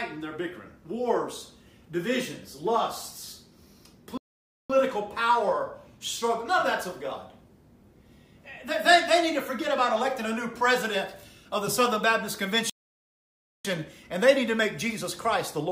fighting, they're bickering. Wars, divisions, lusts, political power struggle. None of that's of God. They, they, they need to forget about electing a new president of the Southern Baptist Convention, and they need to make Jesus Christ the